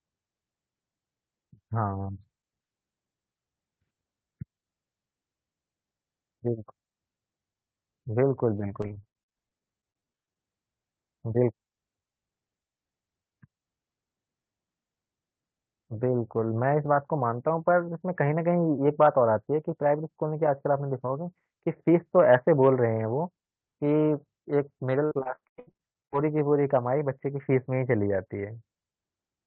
हाँ बिल्कुल बिल्कुल बिल्कुल बिल, बिल्कुल मैं इस बात को मानता हूँ पर इसमें कहीं ना कहीं एक बात और आती है कि प्राइवेट स्कूल में क्या आजकल आपने देखा होगा कि फीस तो ऐसे बोल रहे हैं वो कि एक मिडिल क्लास की पूरी की पूरी कमाई बच्चे की फीस में ही चली जाती है